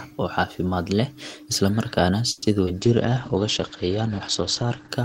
oo caafimaad leh isla markaana si wadajir ah uga shaqeeyaan wax soo saar